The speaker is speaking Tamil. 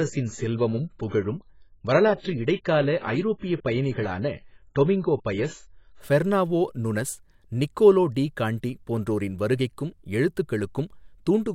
செல்வமும் புகழும் வரலாற்று இடைக்கால ஐரோப்பியப் பயணிகளான Domingo Paes, Fernao Nunes, Niccolo de Conti போன்றோரின் வருகைக்கும் எழுத்துக்களுக்கும்